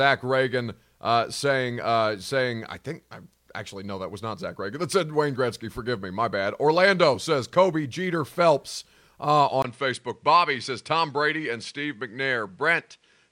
Zach Reagan uh, saying uh, saying I think I Actually, no, that was not Zach Reagan. That said Wayne Gretzky. Forgive me, my bad. Orlando says Kobe Jeter Phelps uh, on Facebook. Bobby says Tom Brady and Steve McNair. Brent